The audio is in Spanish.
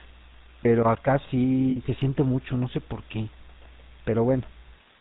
Pero acá sí se siente mucho, no sé por qué. Pero bueno,